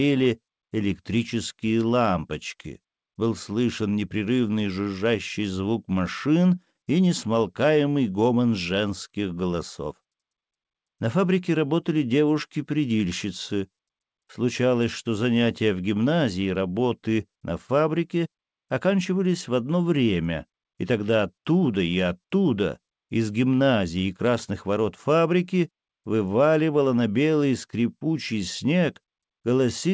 горели электрические лампочки. Был слышен непрерывный жужжащий звук машин и несмолкаемый гомон женских голосов. На фабрике работали девушки-предильщицы. Случалось, что занятия в гимназии и работы на фабрике оканчивались в одно время, и тогда оттуда и оттуда, из гимназии и красных ворот фабрики, вываливала на белый скрипучий снег голосистая